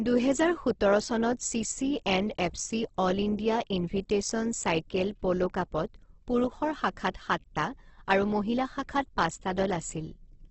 দুহেজাৰ সোতৰ চনত CC and FC all India invitation cycle polo কাপত পুৰুষৰ শাখাত সাতটা আৰু মহিলা শাখাত পাঁচটা দল আছিল।